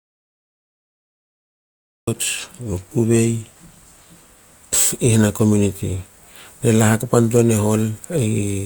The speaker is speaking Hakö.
hitots nu kukubei i hna komuniti. ela hakpantuani hol